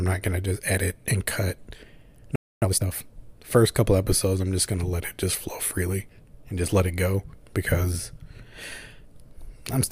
I'm not going to just edit and cut and all this stuff. First couple episodes, I'm just going to let it just flow freely and just let it go because I'm still